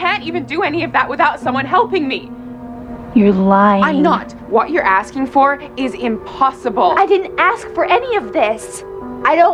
can't even do any of that without someone helping me. You're lying. I'm not. What you're asking for is impossible. I didn't ask for any of this. I